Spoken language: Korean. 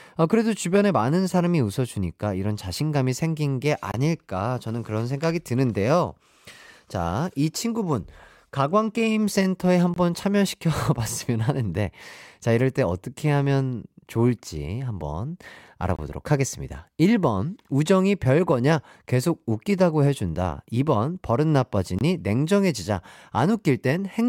어, 그래도 주변에 많은 사람이 웃어주니까 이런 자신감이 생긴 게 아닐까 저는 그런 생각이 드는데요. 자, 이 친구분. 가광게임센터에 한번 참여시켜 봤으면 하는데, 자, 이럴 때 어떻게 하면 좋을지 한번 알아보도록 하겠습니다. 1번, 우정이 별거냐? 계속 웃기다고 해준다. 2번, 버릇 나빠지니 냉정해지자. 안 웃길 땐